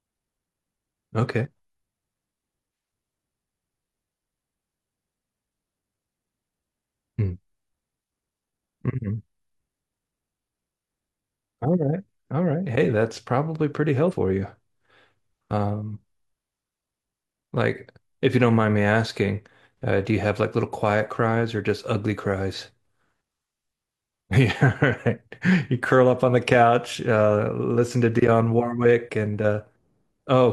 Okay. Mm. Mhm. All right. All right. Hey, that's probably pretty healthy for you. Um, like, if you don't mind me asking, uh, do you have like little quiet cries or just ugly cries? Yeah, all right. You curl up on the couch, uh, listen to Dionne Warwick, and uh,